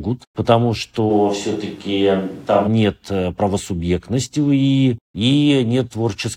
потому что все-таки там нет э, правосубъектности у ИИ, и нет творческого